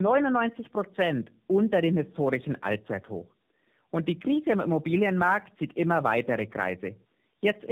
99 Prozent unter dem historischen Allzeithoch. Und die Krise im Immobilienmarkt zieht immer weitere Kreise. Jetzt